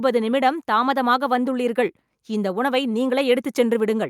இருபது நிமிடம் தாமதமாக வந்துள்ளீர்கள் இந்த உணவை நீங்களே எடுத்துச் சென்று விடுங்கள்